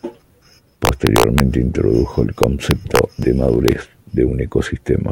Posteriormente introdujo el concepto de madurez de un ecosistema.